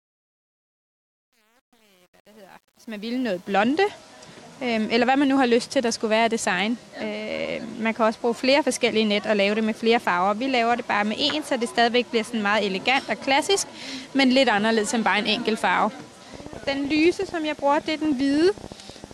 Og det kan også gøres med, hvad det hedder, hvis man vil noget blonde. Øh, eller hvad man nu har lyst til, der skulle være design. Øh, man kan også bruge flere forskellige net og lave det med flere farver. Vi laver det bare med én, så det stadigvæk bliver sådan meget elegant og klassisk, men lidt anderledes end bare en enkelt farve. Den lyse, som jeg bruger, det er den hvide,